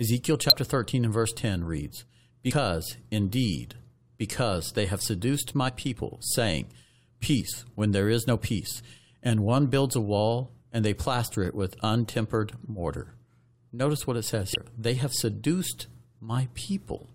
Ezekiel chapter 13 and verse 10 reads, Because, indeed, because they have seduced my people, saying, Peace when there is no peace, and one builds a wall and they plaster it with untempered mortar. Notice what it says here. They have seduced my people.